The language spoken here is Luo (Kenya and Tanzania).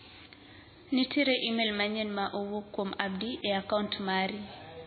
Nitiere imel manyien ma owuok kuom Abdi e a kaunt mari.